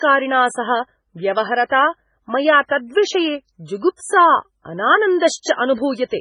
सह व्यवहरता मया तद्विषये जुगुप्सा अनानन्दश्च अनुभूयते।